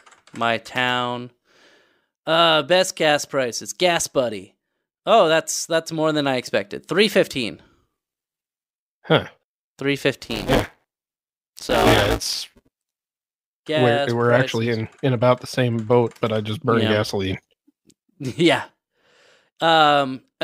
My town. Uh, best gas prices. Gas Buddy. Oh, that's that's more than I expected. Three fifteen. Huh. Three fifteen. Yeah. So, so yeah, it's gas, we're, we're actually in in about the same boat, but I just burn gasoline. Yeah. Um.